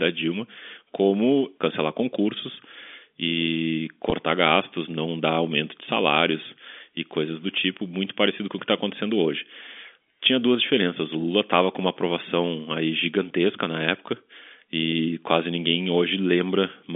da Dilma, como cancelar concursos e cortar gastos, não dar aumento de salários e coisas do tipo, muito parecido com o que está acontecendo hoje. Tinha duas diferenças. O Lula estava com uma aprovação aí gigantesca na época e quase ninguém hoje lembra